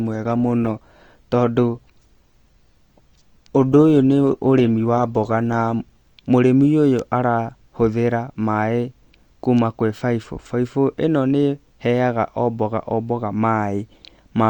mwega mũno, tondũ ũndũ ũyũ nĩ ũrĩmi wa mboga na mũrĩmi ũyũ arahũthĩra maaĩ kuma kwĩ baibũ. Baibũ ĩno nĩ ĩheaga o mboga o mboga maaĩ ma